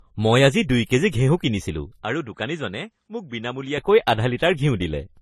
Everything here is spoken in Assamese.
মই আজি ২ কেজি ঘেঁহু কিনিছিলোঁ আৰু দোকানীজনে মোক বিনামূলীয়াকৈ আধা লিটাৰ ঘিউ দিলে।